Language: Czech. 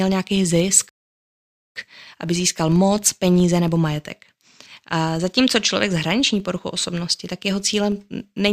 nějaký zisk, aby získal moc, peníze nebo majetek. A eh, zatímco člověk z hraniční poruchou osobnosti, tak jeho cílem